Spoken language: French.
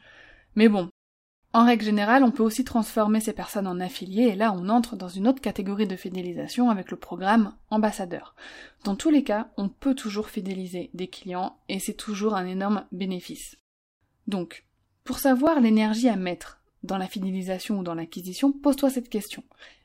Mais bon, en règle générale, on peut aussi transformer ces personnes en affiliés, et là on entre dans une autre catégorie de fidélisation avec le programme ambassadeur. Dans tous les cas, on peut toujours fidéliser des clients, et c'est toujours un énorme bénéfice. Donc, pour savoir l'énergie à mettre dans la fidélisation ou dans l'acquisition, pose-toi cette question.